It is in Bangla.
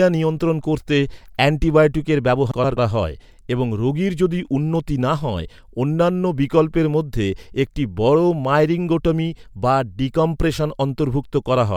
নিয়ন্ত্রণ করতে অ্যান্টিবায়োটিকের ব্যবহার করা হয়, এবং রোগীর যদি উন্নতি না হয়, অন্যান্য বিকল্পের মধ্যে একটি বড় মাইরিঙ্গোটমি বা ডিকম্প্রেশন অন্তর্ভুক্ত করা